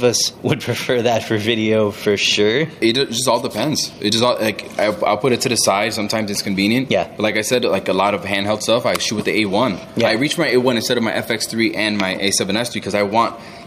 us would prefer that for video for sure. It just all depends. It just all, like, I'll, I'll put it to the side. Sometimes it's convenient. Yeah. But like I said, like a lot of handheld stuff, I shoot with the A1. Yeah. I reach my A1 instead of my FX3 and my A7S3 because I want